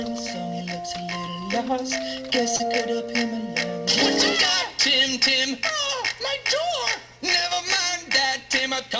garden song. He looks a little lost. Guess I could help him along. What you got, Tim Tim? Oh, my door! Never mind that, Tim. I've